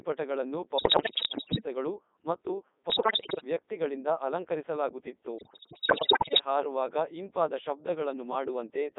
ಗಾಳಿಪಟಗಳನ್ನು ಪೌರಾಣಿಕ ಸಂಕೇತಗಳು ಮತ್ತು ಪೌರಾಣಿಕ ವ್ಯಕ್ತಿಗಳಿಂದ ಅಲಂಕರಿಸಲಾಗುತ್ತಿತ್ತು, ಕೆಲವಕ್ಕೆ ಹಾರುವಾಗ ಇಂಪಾದ ಶಬ್ದಗಳನ್ನು ಮಾಡುವಂತೆ